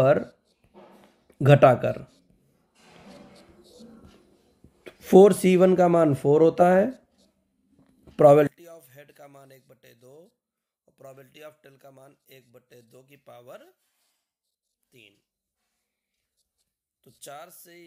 घटाकर four C one का मान फोर होता है प्रोबेबिलिटी ऑफ हेड का मान एक बटे दो और प्रोबेबिलिटी ऑफ टेल का मान एक बटे दो की पावर तीन तो चार से